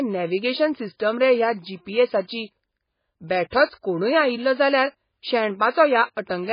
Navigation system रे ह्या जी.पी.एसा.ची! बेठोच कोणूय आयिल्लो जाल्यार शेणपाचो ह्या अटंग्या